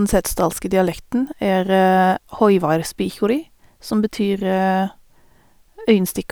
den setesdalske dialekten er høyveirsbikåri, som betyr øyenstikker.